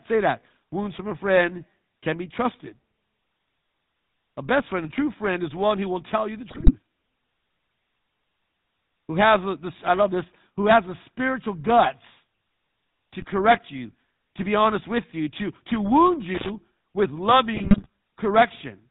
Say that. Wounds from a friend can be trusted. A best friend, a true friend, is one who will tell you the truth. Who has a, this? I love this. Who has the spiritual guts to correct you, to be honest with you, to to wound you with loving correction.